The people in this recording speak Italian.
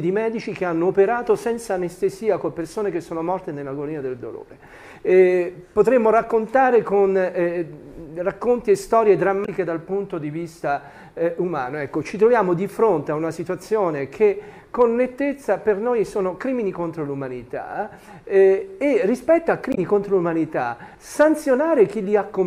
di medici che hanno operato senza anestesia con persone che sono morte nella l'agonia del dolore. Eh, potremmo raccontare con eh, racconti e storie drammatiche dal punto di vista eh, umano. Ecco, ci troviamo di fronte a una situazione che con nettezza per noi sono crimini contro l'umanità eh, e rispetto a crimini contro l'umanità sanzionare chi li ha